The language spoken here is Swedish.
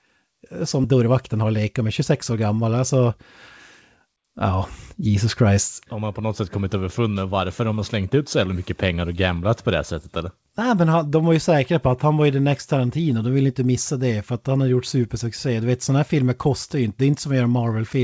Eh, som dörrvakten har att leka med, 26 år gammal. Alltså, ja, Jesus Christ. Om man på något sätt kommit överfunnen varför de har slängt ut så jävla mycket pengar och gamblat på det sättet eller? Nej, men han, de var ju säkra på att han var ju den next Tarantino, de ville inte missa det för att han har gjort supersuccé. Du vet, sådana här filmer kostar ju inte, det är inte som att göra Marvel-film